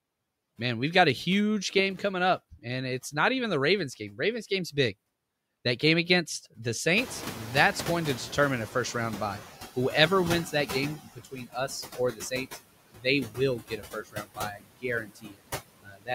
man, we've got a huge game coming up, and it's not even the Ravens game. Ravens game's big. That game against the Saints, that's going to determine a first round bye. Whoever wins that game between us or the Saints, they will get a first round bye. I guarantee it. Uh, that